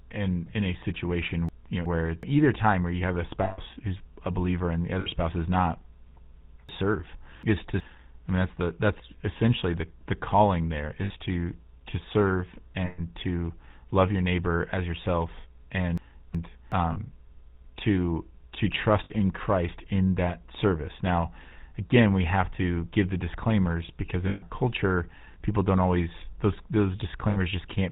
in in a situation where you know either time where you have a spouse who's a believer and the other spouse is not is to serve i mean that's the that's essentially the the calling there is to to serve and to love your neighbor as yourself and um, to to trust in christ in that service now again, we have to give the disclaimers because in culture, people don't always those those disclaimers just can't